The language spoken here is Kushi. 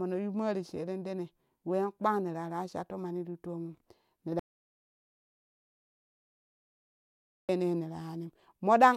mone yu mori sherendene wen kpan ne rara sha tomoni ti tomum neɗa wene nera yanin moɗan